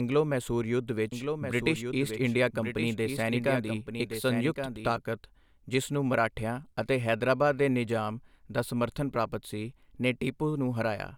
Anglo Mysore ਯੁੱਧ ਵਿੱਚ, British East India company ਦੇ ਸੈਨਿਕਾਂ ਦੀ ਇੱਕ ਸੰਯੁਕਤ ਤਾਕਤ, ਜਿਸ ਨੂੰ ਮਰਾਠਿਆਂ ਅਤੇ ਹੈਦਰਾਬਾਦ ਦੇ ਨਿਜ਼ਾਮ ਦਾ ਸਮਰਥਨ ਪ੍ਰਾਪਤ ਸੀ, ਨੇ ਟੀਪੂ ਨੂੰ ਹਰਾਇਆ।